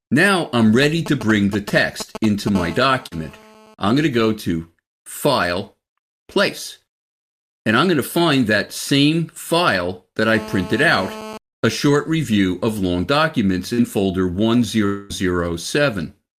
Now I'm ready to bring the text into my document. I'm going to go to File, Place, and I'm going to find that same file that I printed out, a short review of long documents in folder 1007.